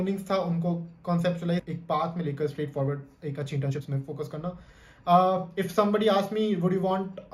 learnings tha unko conceptualize ek path mein lekar straight forward ek achhi internships mein focus karna uh, if somebody asked me, would you want